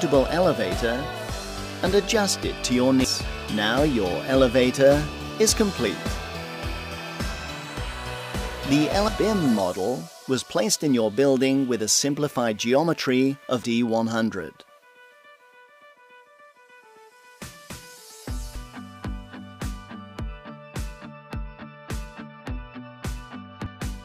suitable elevator and adjust it to your needs. Now your elevator is complete. The elevator BIM model was placed in your building with a simplified geometry of LOD 100.